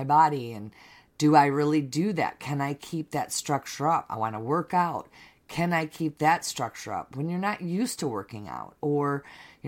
body. And do I really do that? Can I keep that structure up? I want to work out. Can I keep that structure up when you're not used to working out or you're